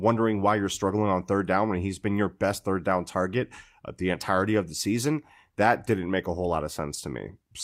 wondering why you're struggling on third down when he's been your best third down target uh, the entirety of the season that didn't make a whole lot of sense to me.